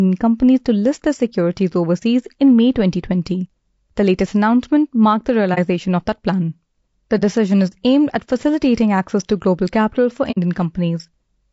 Indian companies to list their securities overseas in May 2020. The latest announcement marked the realization of that plan. The decision is aimed at facilitating access to global capital for Indian companies.